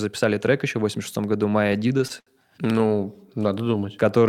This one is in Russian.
записали трек еще в 86 году «My Adidas». Ну, надо думать. Который,